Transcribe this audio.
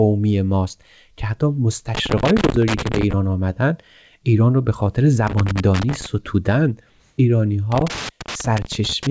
قومی ماست که حتی مستشرقای بزرگی که به ایران آمدن ایران رو به خاطر زباندانی ستودن ایرانی ها سرچشمه